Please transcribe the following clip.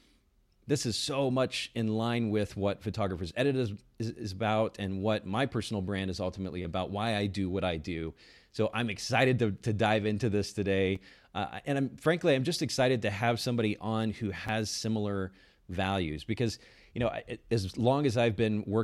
this is so much in line with what Photographer's Edit is, is, is, about and what my personal brand is ultimately about, why I do what I do. So I'm excited to, to dive into this today. Uh, and I'm frankly, I'm just excited to have somebody on who has similar values because, you know, as long as I've been